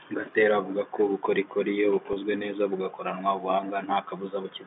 Gatera avuga ko ubukorikori iyo bukozwe neza bugakoranwa ubuhanga nta kabuza bukiza